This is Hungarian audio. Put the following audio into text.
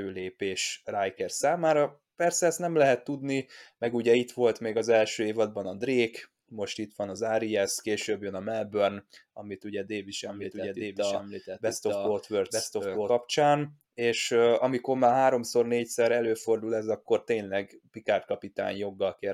előlépés Riker számára, Persze ezt nem lehet tudni, meg ugye itt volt még az első évadban a Drake, most itt van az Arias, e később jön a Melbourne, amit ugye Davis említett itt a Best of Both Worlds kapcsán, és amikor már háromszor, négyszer előfordul ez, akkor tényleg Picard kapitány joggal